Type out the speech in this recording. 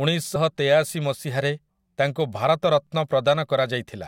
ଉଣେଇଶଶହତେୟାଶି ମସିହାରେ ତାଙ୍କୁ ଭାରତ ରତ୍ନ ପ୍ରଦାନ କରାଯାଇଥିଲା